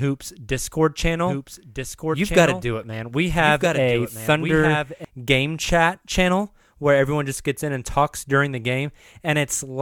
Hoops Discord channel, you've got to do it, man. We have a Thunder game chat channel where everyone just gets in and talks during the game. And it's